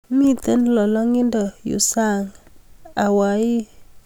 Miten lolongindo yuu sang Hawaii